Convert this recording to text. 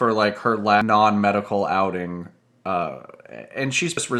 for like her last non-medical outing uh, and she's just